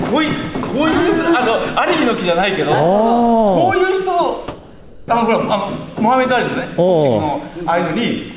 こういうこういうあのありみの木じゃないけどこういう人あのほらあのモハメド・アリのねボのああいうのに